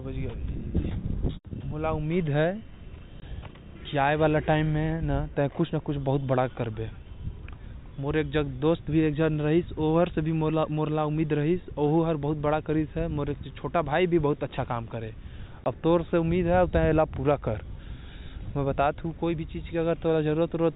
मोके तोर ऊपर पूरा उम्मीद हवे, की ते बहुत आगे जाबे। मोके अपन एक दोस्त से भी उम्मीद रहिस अउ अपन भी से भी दुनु बहुते आगे बढ़ गइन आज। वैसे ही मोके तोर से उम्मीद हवे की तहु बहुत आगे जाबे। तोके कोई चीज़ के मदद चाही होबे तो